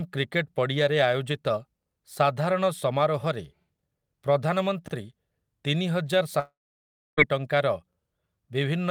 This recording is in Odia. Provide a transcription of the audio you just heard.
କ୍ରିକେଟ୍ ପଡ଼ିଆରେ ଆୟୋଜିତ ସାଧାରଣ ସମାରୋହରେ ପ୍ରଧାନମନ୍ତ୍ରୀ ତିନିହଜାର ଟଙ୍କାର ବିଭିନ୍ନ